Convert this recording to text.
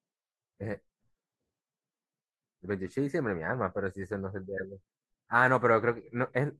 eh, pues yo sí, siempre mi alma, pero sí, eso no es el de Ah, no, pero creo que no, es,